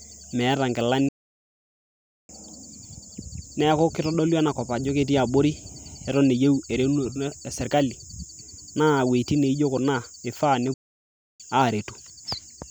meeta inkilani neeku kitodolu enakop ajo ketii abori eton eyieu eretunoto esirkali naa iwuejitin naijo kuna ifaa nepuo aretu.